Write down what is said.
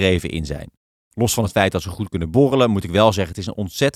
bedreven in zijn. Los van het feit dat ze goed kunnen borrelen, moet ik wel zeggen, het is een ontzettend